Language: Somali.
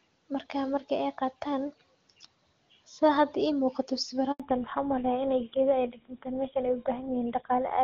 marka marki ay qataan, saa xadha imugato sawirantan waxan umaleya inay gedaaxa ay diditen, meshan ay ubaxanyixiin daqalaa